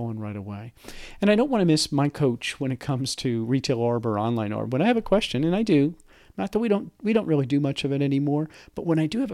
going right away. And I don't want to miss my coach when it comes to retail arb or online arb. When I have a question, and I do, not that we don't we don't really do much of it anymore, but when I do have a